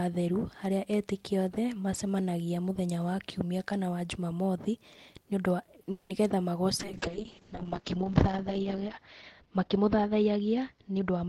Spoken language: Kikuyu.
theru, harĩa etĩkia othe macemanagia mũthenya wa kiumia kana wa jumamothi nĩ ũndũ wa, nĩ getha magoce Ngai na makĩmũthathaiyagia, nĩ ũndũ wa